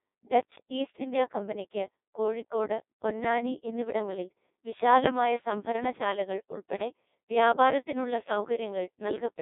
Dutch East India കമ്പനിയ്ക്ക് കോഴിക്കോട്, പൊന്നാനി എന്നിവിടങ്ങളിൽ വിശാലമായ സംഭരണശാലകൾ ഉൾപ്പെടെ വ്യാപാരത്തിനുള്ള സൗകര്യങ്ങൾ നൽകപ്പെട്ടു.